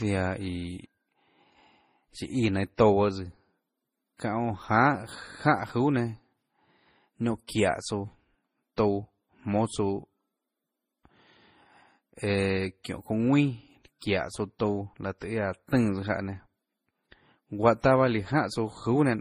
ziaã iã søã íã nainhå touã pahâ tsøã çáhã jonã janhà jánhà juhà nénâ nióhã çiáhå tsouã touã jmónâ tsouã eeå çióhå çounã ðuinà çiáhå tsouã touã laã tùhå iâ aã tùnã tsoã jáhã nénâ guahå taâ bahâ líã janhà tsouã juhà nénã